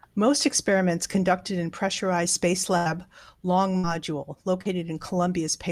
Most experiments conducted in pressurized Spacelab long module located in "Columbia"'s